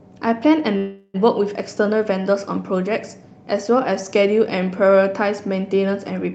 I plan and work with external vendors on projects as well as schedule and prioritise maintenance and